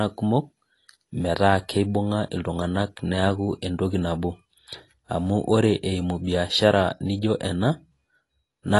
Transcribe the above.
kumok, metaa kibung'a iltung'anak neeku entoki nabo. Amu ore eimu biashara nijo ena, naa